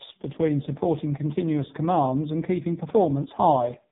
between supporting continuous commands and keeping performance high.